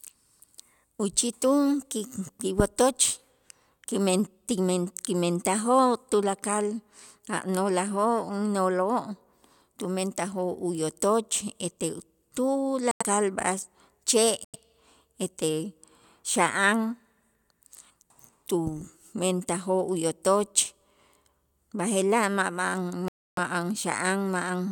Uchitun ki kiwotoch kimen ti men kimentajoo' tulakal a' noolajoo', noloo' tumentajoo' uyotoch ete tulakal b'a'ax che' ete xa'an tumentajoo' uyotoch, b'aje'laj ma' ma'an ma'an xa'an, ma'an